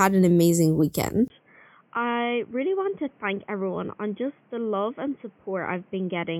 had an amazing weekend. I really want to thank everyone on just the love and support I've been getting